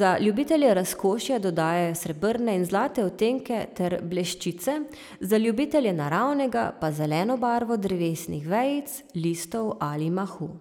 Za ljubitelje razkošja dodajajo srebrne in zlate odtenke ter bleščice, za ljubitelje naravnega pa zeleno barvo drevesnih vejic, listov ali mahu.